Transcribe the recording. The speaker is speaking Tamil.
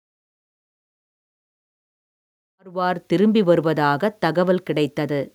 தன் குழந்தை அஜீத் சிங்குடன் மார்வார் திரும்பி வருவதாகத் தகவல் கிடைத்தது.